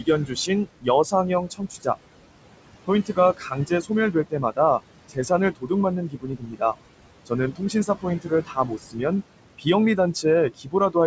의견 주신 여상형 청취자. 포인트가 강제 소멸될 때마다 재산을 도둑맞는 기분이 듭니다. 저는 통신사 포인트를 다 못 쓰면 비영리 단체에 기부라도 할 수